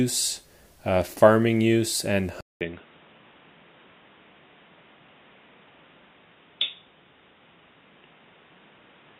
use uh, farming use, and hunting.